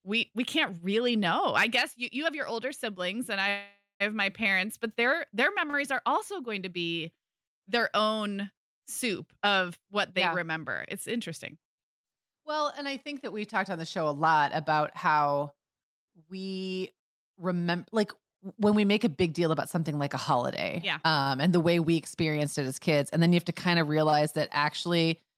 we we can't really know. I guess you, you have your older siblings and I have my parents, but their their memories are also going to be their own soup of what they yeah. remember. It's interesting. Well, and I think that we talked on the show a lot about how we remember like when we make a big deal about something like a holiday yeah. um, and the way we experienced it as kids and then you have to kind of realize that actually